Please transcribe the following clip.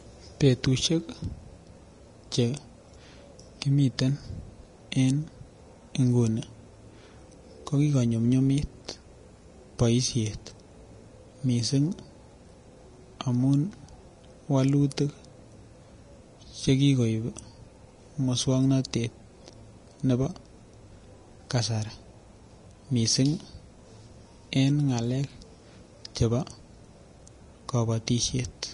Betusiek Che kimiten en nguni ko ki konyumnyumit boisiet mising amun wolutik Che kikoib moswoknatet nebo kasari mising en ngalekab chebo kabatisiet